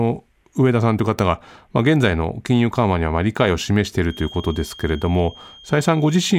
の上田さんという方が、まあ、現在の金融緩和にはまあ理解を示しているということですけれども、再三ご自身